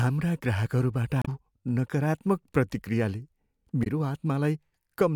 हाम्रा ग्राहकहरूबाट नकारात्मक प्रतिक्रियाले मेरो आत्मालाई